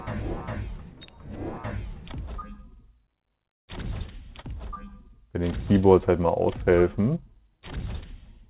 Für den Keyboards halt mal aushelfen.